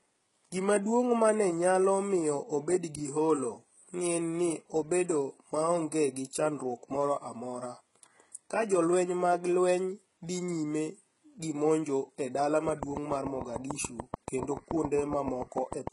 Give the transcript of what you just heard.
Gima duonig' ma ni e niyalo miyo obed gi Holo ni e eni nii odhi bedo maonige gi chanidruok moro amora. Ka jolweniy mag lweniy dhi niyime gi monij e dala maduonig ' mar Mogadishu kenido kuonide mamoko e